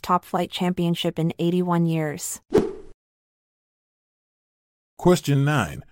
top flight championship in 81 years. Question 9